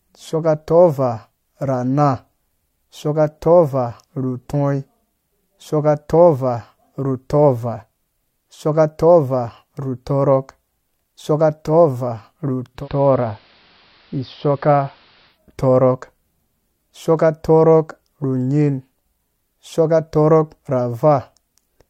Isɔkka tɔvaa ra naa, isɔkka tɔvaa ru tɔi, isɔkka tɔvaa ru tɔvaa, isɔkka tɔvaa ru turɔk, isɔkka tɔvaa ru turra, isɔkka turɔk, isɔkka tɔrɔk runyin, isɔkka tɔrɔk ra vaa,